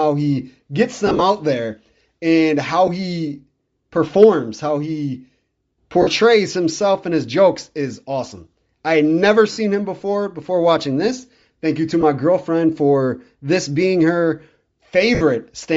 how he gets them out there and how he performs, how he portrays himself and his jokes is awesome. I had never seen him before before watching this. Thank you to my girlfriend for this being her favorite